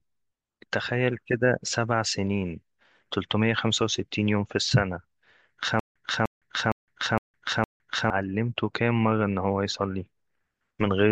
تخيل كده سبع سنين 365 يوم في السنة خمس علمته كام مرة ان هو يصلي من غير